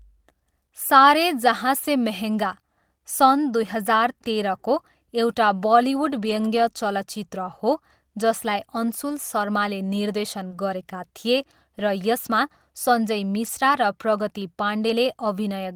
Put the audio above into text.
सारे जहाँ से मेहङ्गा सन् दुई हजार तेह्रको एउटा बलिउड व्यङ्ग्य चलचित्र हो जसलाई अन्सुल शर्माले निर्देशन गरेका थिए र यसमा सञ्जय मिश्रा र प्रगति पाण्डेले अभिनय